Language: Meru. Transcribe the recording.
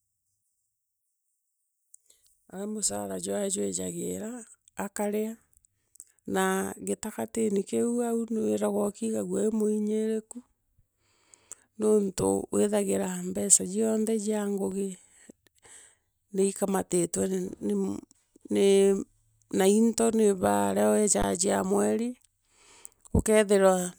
aa musara jwajwe jwigagira akarea, na gitagatini kiu au nwithairwa ukigagua wi mwiinyiriku, nontu withagira mbeca gionthe jia ngugi ni ikamatitwe ni na into ni baarea weeja jia mweri, ukeethira